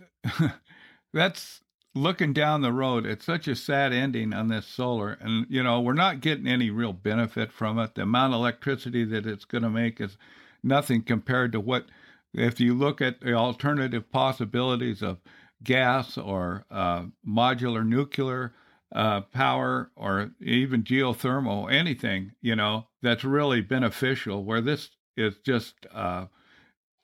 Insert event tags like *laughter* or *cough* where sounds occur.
*laughs* that's looking down the road. It's such a sad ending on this solar. And, you know, we're not getting any real benefit from it. The amount of electricity that it's going to make is nothing compared to what, if you look at the alternative possibilities of gas or uh, modular nuclear uh, power or even geothermal, anything, you know, that's really beneficial, where this is just uh,